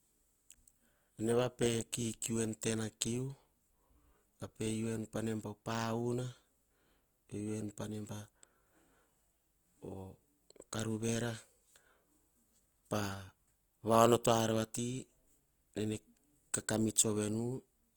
Ene ya pe kiukiu en tenekiu, pe uenu pa namba ar vati nene kaka mits ovenu